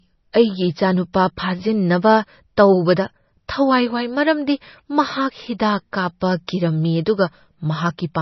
ꯑꯩꯒꯤ ꯏꯆꯥꯅꯨꯄꯥ ꯐꯥꯖꯤꯟꯅꯕ ꯇꯧꯕꯗ ꯊꯋꯥꯏ ꯋꯥꯏ ꯃꯔꯝꯗꯤ ꯃꯍꯥꯛ ꯍꯤꯗꯥꯛ ꯀꯥꯞꯄ ꯀꯤꯔꯝꯃꯤ ꯑꯗꯨꯒ ꯃꯍꯥꯛꯀꯤ